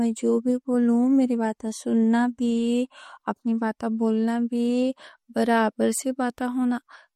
میں جو بھی بولوں، میری بات سننا بھی، اپنی بات بولنا بھی، برابر سے بات ہونا،